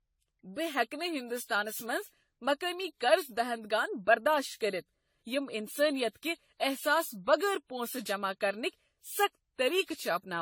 بہٕ ہیٚکہٕ نہٕ ہنٛدستانس منٛز مقٲمی قرض دہندگان برداشت کٔرتھ یم انسٲنیت کِہ احساس بغٲر پۄنسہٕ جمع کرنٕکۍ سخت طریقہٕ چھ اپناوان۔